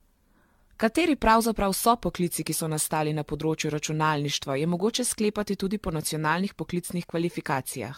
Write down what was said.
Kateri pravzaprav so poklici, ki so nastali na področju računalništva, je mogoče sklepati tudi po nacionalnih poklicnih kvalifikacijah.